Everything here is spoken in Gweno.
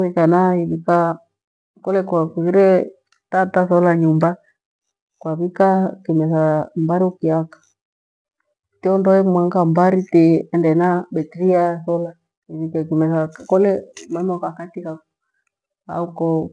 hena ivika kole kwa kuure taa tathora nyumba kwavika kimetha mmbali ukiaka tiondoe mwanga wa mmbari tiiende ena betri iya ya thora tivika kimetha kole umeme ukavitika au